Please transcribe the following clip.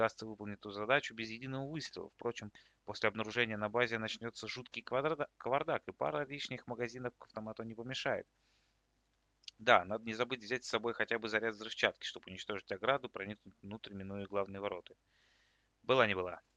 удастся выполнить эту задачу без единого выстрела. Впрочем, после обнаружения на базе начнется жуткий квардак, и пара лишних магазинов к автомату не помешает. Да, надо не забыть взять с собой хотя бы заряд взрывчатки, чтобы уничтожить ограду, проникнуть внутрь, минуя главные вороты. Была не была.